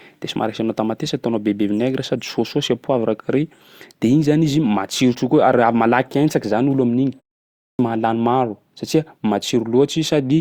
de somary asianao tamatesa, ataonao bebe vinaigre sady soa saosy poivre, carry de igny zany izy matsiro tokoa ary raha malaky hentsaky zany olo amin'igny, mahalany maro satsia matsiro loatsy sady